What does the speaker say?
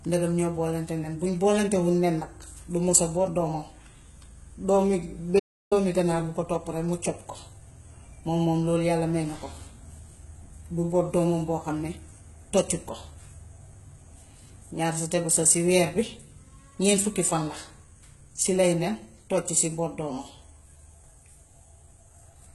ndegam ñoo booleente nag. Buñ booleentewul nen nag, du mus a boot doomam. Doom yi, doomi ganaar bu ko topp rekk mu cop ko. Moom moom loolu yàlla may na ko ko. Du boot doomam boo xam ne tocu ko laata tegu sa si weer bi ñeen fukki fan la. Si lay nen, tocu si, boot doomam.